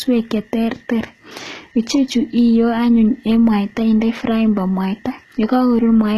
koterter ichechuu iyoiii eng fraiingpan atatyem